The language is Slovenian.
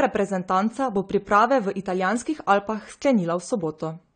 reprezentanca bo priprave v italijanskih Alpah sklenila v soboto.